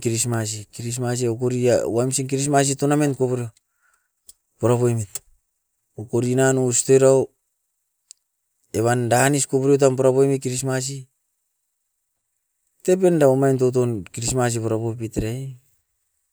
christmas i. Christmas i okoria wamsin christmas i tornament koporio purapoimit, kokorinan oust erau evan danis kopurio tam purapoimit christmas i tependa omain tutun christmas i purapopit erai.